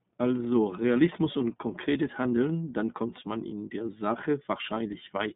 Also Realismus und konkretes Handeln, dann kommt man in der Sache wahrscheinlich weiter.